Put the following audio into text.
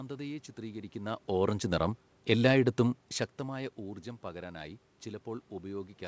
ശാന്തതയെ ചിത്രീകരിക്കുന്ന ഓറഞ്ച് നിറം, എല്ലായിടത്തും ശക്തമായ ഊർജ്ജം പകരാനായി ചിലപ്പോൾ ഉപയോഗിക്കാറുണ്ട്.